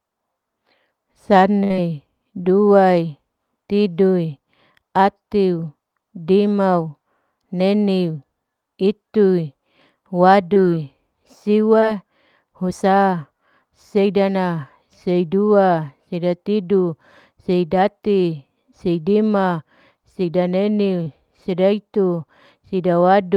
Sane, duai, titu, atiu, dimau, neniu, itui, wadui, siwai, husa, seidana, seidua. seidatidu, sidati, seidima, sedaneni, seidatu, seidawaddu,